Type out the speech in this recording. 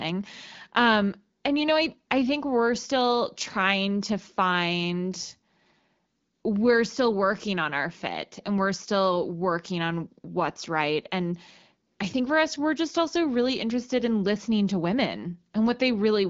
Um, and you know, I I think we're still trying to find we're still working on our fit and we're still working on what's right and I think for us, we're just also really interested in listening to women and what they really